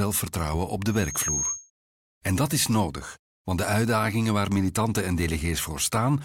zelfvertrouwen op de werkvloer. En dat is nodig, want de uitdagingen waar militanten en delegees voor staan